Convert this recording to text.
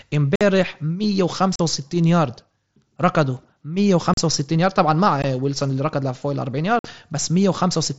امبارح 165 يارد ركضوا 165 يارد طبعا مع ويلسون اللي ركض لفوق ال 40 يارد بس 165